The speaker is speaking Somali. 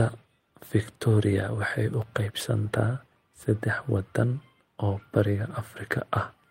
Fiktooriya waxay u qaybsantaa saddex waddan oo Bariga Afrika ah.